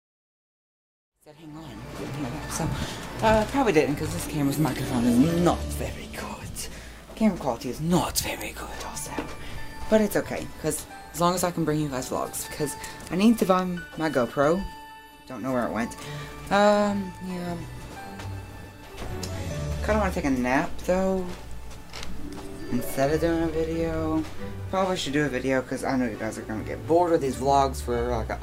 He said, hang on. So, uh, probably didn't because this camera's microphone is not very good. Camera quality is not very good also. But it's okay because as long as I can bring you guys vlogs because I need to buy my GoPro. Don't know where it went. Um, yeah. Kind of want to take a nap though instead of doing a video. Probably should do a video because I know you guys are going to get bored with these vlogs for like